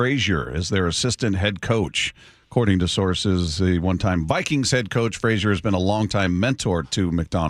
Frazier as their assistant head coach. According to sources, the one time Vikings head coach, Frazier has been a longtime mentor to Macdonald.